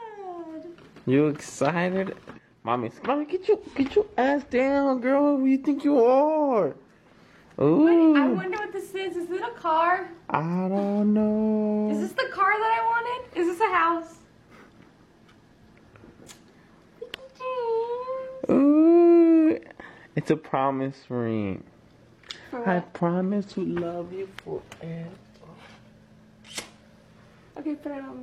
God. You excited? Mommy, mommy, get you, get your ass down, girl. Who you think you are? Ooh. Wait, I wonder what this is. Is it a car? I don't know. Is this the car that I wanted? Is this a house? Mickey James. Ooh, it's a promise ring. I promise to love you forever. Okay, put it on.